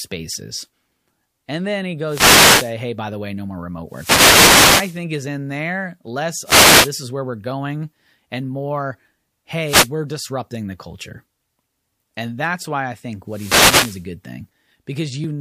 spaces. And then he goes on to say, hey, by the way, no more remote work, which I think is in there less of this is where we're going and more, hey, we're disrupting the culture. And that's why I think what he's doing is a good thing because you